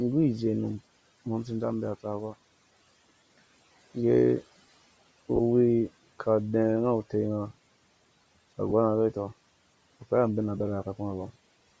ngu ijee num mi si ndzambi atsaa ba nagge uwi kade nga wu tenga so agɔrh nga tɔ akwei abin abɛrɛ ka tsaa ba